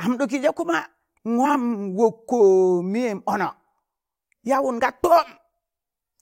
amụɗụkị zẹ kuma a wam wọkkọ mịyem ono yawụn ga toom,